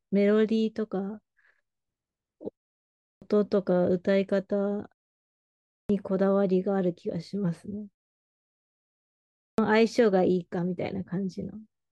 メロディーとか、お音とか歌い方にこだわりがある気がしますね。その相性がいいかみたいな感じの。